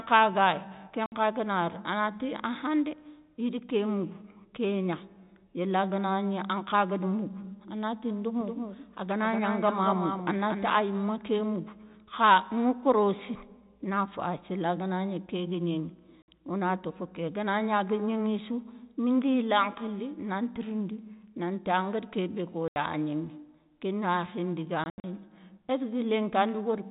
nkha gayéy, kénkha gana ri akhan ndé, idi ké mougou, kégna, yéla ganagni ankha gadi mougou, anati nda mougou, aganagni an ngama mougou, anati ayi. ma ké, mougou kha ŋa nkorossi, na fayi séla ganagni kéguégnégnou, ona tofo ké ganagni aga gnaŋi sou, minga yila nkhili, nan ntirindi, nanti angari kébé koda a gnaŋi, kéni akhi ndigamé gna, esskeu linki andi wori